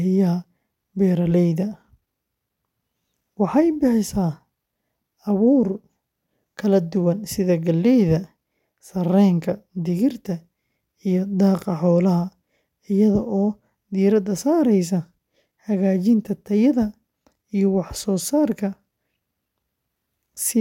baahiyaha beeraleyda, waxay bixisaa abuur kala duwan sida galleyda, sarreenka, digirta, iyo daaqa xoolaha, iyada oo diiradda saareysa hagaajinta tayada iyo wax-soo-saarka si